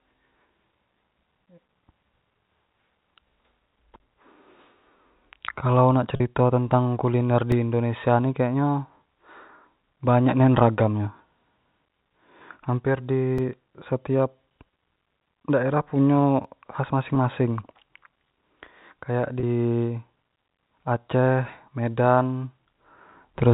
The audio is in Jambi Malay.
Kalau nak cerito tentang kuliner indonesia ni kayak nyo banyak nian ragam nyo, hamper di setiap daerah punyo khas masing masing kayak di aceh, medan terus